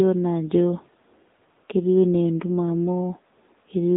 naa ajo ketiu enaa entumo amu etiu